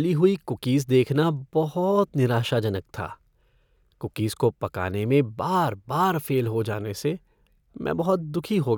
हुई कुकीज़ देखना बहुत निराशाजनक था। कुकीज़ को पकाने में बार बार फ़ेल हो जाने से मैं बहुत दुखी हो